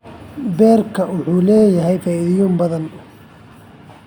Beerka waxa uu leeyahay faa'iidooyin badan.